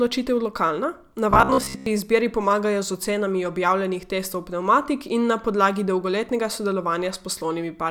odločitev lokalna, navadno si pri izbiri pomagajo z ocenami objavljenih testov pnevmatik in na podlagi dolgoletnega sodelovanja s poslovnimi